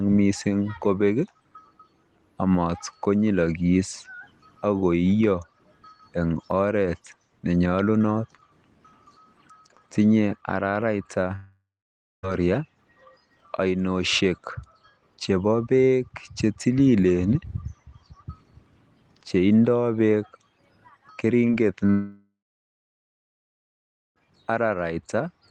mising kobeku ,amat konyilakis akoiyo eng oret nenyalunot, tinye araraita Victoria ainosyek chebo bek chetililen cheindo bek Keringet araraita